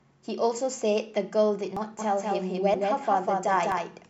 he also said the girl did not tell him when her father died